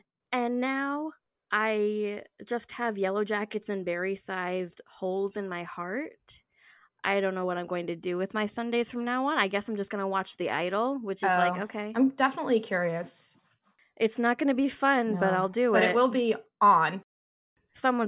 And now I just have Yellowjackets and Barry sized holes in my heart. I don't know what I'm going to do with my Sundays from now on. I guess I'm just going to watch The Idol, which is oh, like, okay. I'm definitely curious. It's not going to be fun, no, but I'll do but it. But it will be on. Someone's